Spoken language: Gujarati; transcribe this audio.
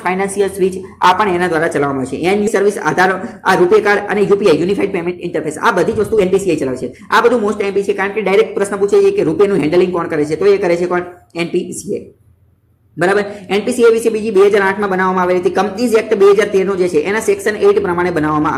ફાઇનાન્શિયલ સ્વિચ આ પણ એના દ્વારા ચલાવવામાં આવે છે સર્વિસ આધાર આ રૂપે કાર્ડ અને યુપીઆઈ યુનિફાઈડ પેમેન્ટ ઇન્ટરફેસ આ બધી જ વસ્તુ એનપીસીએ ચલાવે છે આ બધું મોસ્ટ એનપીસી કારણ કે ડાયરેક્ટ પ્રશ્ન પૂછે છે કે રૂપેનું હેન્ડલિંગ કોણ કરે છે તો એ કરે છે કોણ એનપીસીએ બરાબર એનપીસી એવીસી બીજી બે હજાર આઠમાં બનાવવામાં આવેલી હતી કંપનીઝ એક્ટ બે હજાર તેરનો જે છે એના સેક્શન એઇટ પ્રમાણે બનાવવામાં